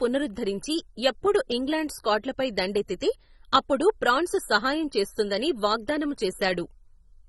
పునరఉధ్ధరించి ఎప్పుడు ఇంగ్లాండు స్కాట్ లపై దండెత్తితే అప్పుడు ప్రాన్సు సహాయము చేస్తుందని వాగ్దానము చేశాడు.